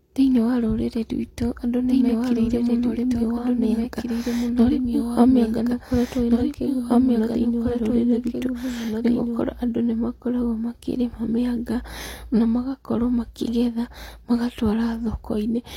Thĩiniĩ wa rũrĩrĩ ruitũ, andũ nĩmekĩrĩire mũno ũrĩmi ũyũ wa mĩanga, na ũrĩmi ũyũ wa mĩanga nĩũkoretwo wĩna kĩguni mũno thĩniĩ wa rũrĩrĩ ruitũ nĩgũkorwo andũ nĩmakoragwo makĩrĩma mĩanga, namagakorwo makĩgetha, magatwara thoko-inĩ,